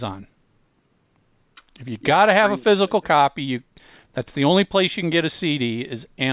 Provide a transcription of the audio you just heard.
If you got to have a physical copy, you that's the only place you can get a CD is